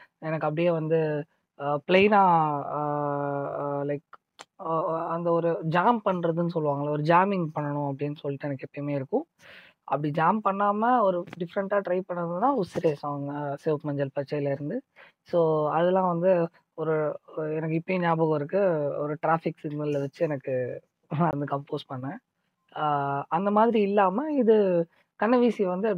எனக்கு அப்படியே வந்து பிளெயினாக லைக் அந்த ஒரு ஜாம் பண்ணுறதுன்னு சொல்லுவாங்கல்ல ஒரு ஜாமிங் பண்ணணும் அப்படின்னு சொல்லிட்டு எனக்கு எப்பயுமே இருக்கும் அப்படி ஜாம் பண்ணாமல் ஒரு டிஃப்ரெண்ட்டாக ட்ரை பண்ணதுன்னா உசிரே சாங் சிவப்பு மஞ்சள் பச்சையிலேருந்து ஸோ அதெல்லாம் வந்து ஒரு எனக்கு இப்பயும் ஞாபகம் இருக்குது ஒரு டிராஃபிக் சிக்னலில் வச்சு எனக்கு வந்து கம்போஸ் பண்ணேன் அந்த மாதிரி இல்லாமல் இது கண்ணவீசி வந்து